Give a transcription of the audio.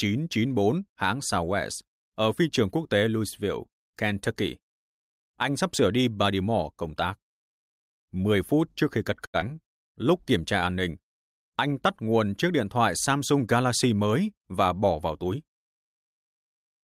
994 hãng Southwest ở phi trường quốc tế Louisville, Kentucky. Anh sắp sửa đi Baltimore công tác. 10 phút trước khi cất cánh, lúc kiểm tra an ninh, anh tắt nguồn chiếc điện thoại Samsung Galaxy mới và bỏ vào túi.